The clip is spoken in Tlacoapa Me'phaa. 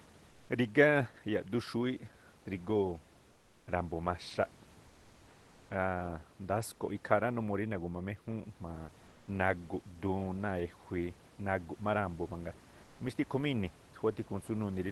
Rigá yaꞌdu xúwíꞌ drigóo̱ rambu̱ maxaꞌ, ndasko̱ꞌ ikhaa rá numuu nagu̱ma méjúún jma̱a nagu̱ꞌ duun náa̱ ejui̱i naguꞌ má ra̱mbu̱ mangaa mixtiꞌkhu má ini̱ khúwá tikhuun tsú